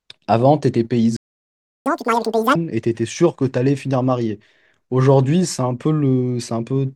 avant, tu étais paysan, tu te mariais avec une paysanne et tu étais sûr que tu allais finir marié. Aujourd'hui, c'est un peu le, c'est un peu